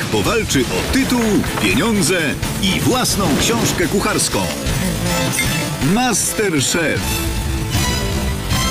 powalczy o tytuł, pieniądze i własną książkę kucharską. Masterchef